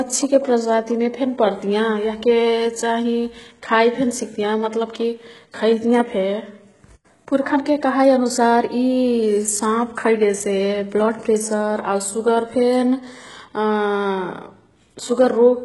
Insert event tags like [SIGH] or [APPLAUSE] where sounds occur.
मछीके प्रजाति मे फेन पर्तियं। यह्के चाहिँ खाई फेन सिक्तियं मत्लब्की खैतियं फे। पुर्खनके कहाई अनुसार ई साँप खैलेसे ब्लडप्रेसर आऊ सुगर फेन [HESITATION] सुगर रोग्के